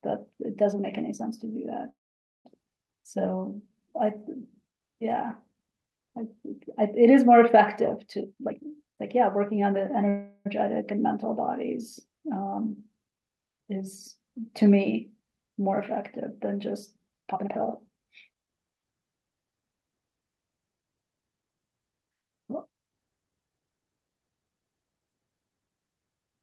that it doesn't make any sense to do that. So I yeah, I, I, it is more effective to like like yeah, working on the energetic and mental bodies. Um, is, to me, more effective than just popping a pill.